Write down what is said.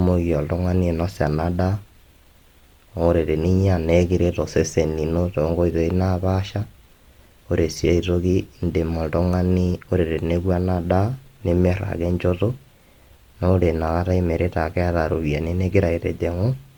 itumoki oltungani ainosa ena daa. Naa wore teninya naa ekiret osesen lino toonkoitoi naapaasha, wore sii aitoki iindim oltungani, wore teneoki ena daa naa imirr ake enchoto, naa wore iniakata imirta keeta iropiyani nikira aitijingu.